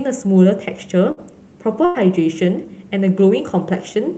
a smoother texture proper hydration and a glowing complexion